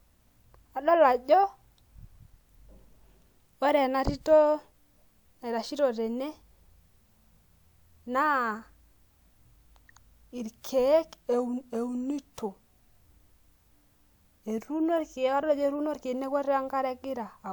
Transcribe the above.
adol ajo ore enatiti naitashito tene na irkiek eunito etuuno irkek ataa enkare egira